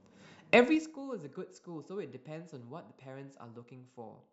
every school is a good school so it depends on what parents are looking for